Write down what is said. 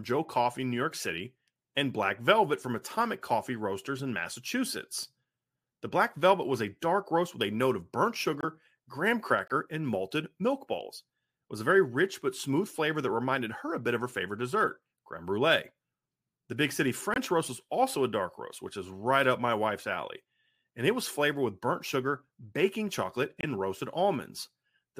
Joe Coffee, New York City, and Black Velvet from Atomic Coffee Roasters in Massachusetts. The Black Velvet was a dark roast with a note of burnt sugar, graham cracker, and malted milk balls. It was a very rich but smooth flavor that reminded her a bit of her favorite dessert, creme brulee. The Big City French Roast was also a dark roast, which is right up my wife's alley and it was flavored with burnt sugar, baking chocolate, and roasted almonds. The